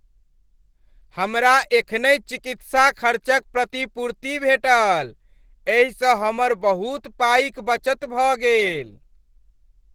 हमरा एखनहि चिकित्सा खर्चक प्रतिपूर्ति भेटल , एहिसँ हमर बहुत पाइक बचत भऽ गेल।